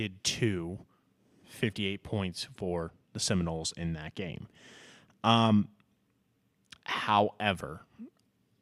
to 58 points for the Seminoles in that game. Um, However,